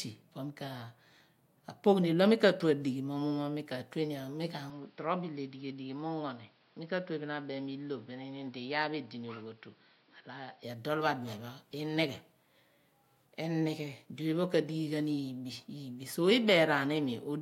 po mi ke pogh ni idi mi ka ine adighi mo mi ka rue ni rorobo ads edighi edighi mo ungo ni mi ka/tue bin̄ abom mo 1/10 bininim mem di yaar pho edim ologhoon kueri adol pho adien pho i/night, enighe di oye pho kadighi gham iibi so ibaraan imi